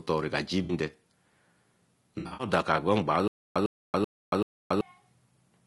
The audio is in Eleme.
otor rekar jü nde ngbao do kar baraka ngbao de